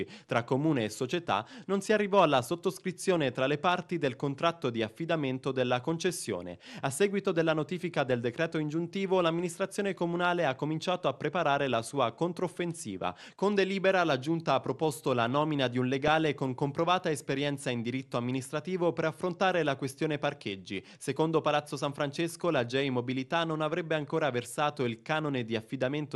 tra comune e società, non si arrivò alla sottoscrizione tra le parti del contratto di affidamento della concessione. A seguito della notifica del decreto ingiuntivo, l'amministrazione comunale ha cominciato a preparare la sua controffensiva. Con delibera la giunta ha proposto la nomina di un legale con comprovata esperienza in diritto amministrativo per affrontare la questione parcheggi. Secondo Palazzo San Francesco, la J Mobilità non avrebbe ancora versato il canone di affidamento